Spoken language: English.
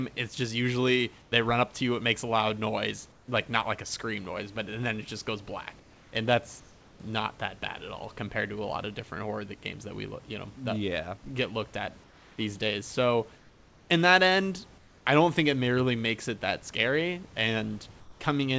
it's just usually they run up to you it makes a loud noise like not like a scream noise but and then it just goes black and that's not that bad at all compared to a lot of different horror that games that we look, you know, that yeah. get looked at these days. So, in that end, I don't think it merely makes it that scary. And coming